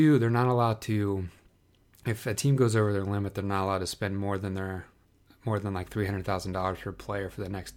do. They're not allowed to if a team goes over their limit, they're not allowed to spend more than their more than like three hundred thousand dollars per player for the next